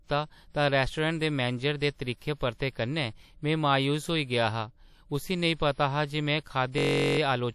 दित्ता तां रौस्टोरैंट दे मैनेजरै दे त्रिक्खे परते कन्नै में मायूस होई गेआ हा। उस्सी नेईं पता हा जे में खाद्य आलोचक